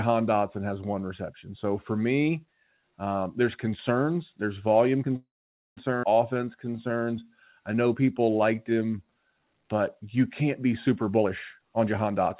Jahan Dotson has one reception. So for me, um, there's concerns, there's volume concerns, offense concerns. I know people liked him, but you can't be super bullish on Jahan Dotson